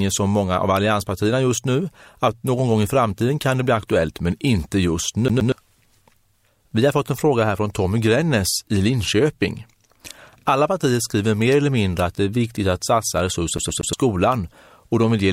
som många av allianspartierna just nu, att någon gång i framtiden kan det bli aktuellt, men inte just nu. Vi har fått en fråga här från Tommy Grännes i Linköping. Alla partier skriver mer eller mindre att det är viktigt att satsa resurser skolan och de vill ge